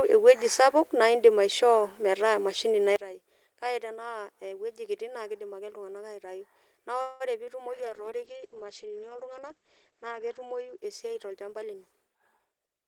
ewueji sapuk naindim aishoo metaa emashini naitai kake tenaa ewueji kiti naakidim ake iltung'anak aitai naa ore pitumoki atooriki imashini oltung'anak naa ketumoyu esiai tolchamba lino.